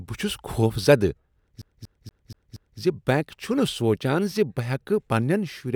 بہٕ چھس خوفزدٕ ز بینک چھنہٕ سوچان ز بہٕ ہیکہٕ پننین شرین